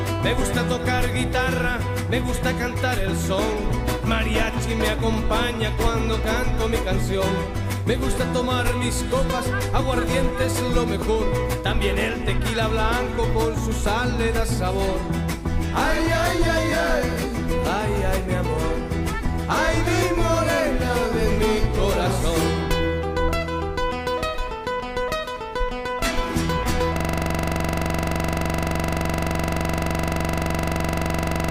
Me gusta tocar guitarra, me gusta cantar el son. Mariachi me acompaña cuando canto mi canción. Me gusta tomar mis copas, aguardientes lo mejor. También el tequila blanco con su sal le da sabor. Ay, ay, ay.